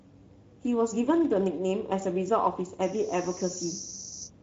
he was given the nickname as a result of his avid advocacy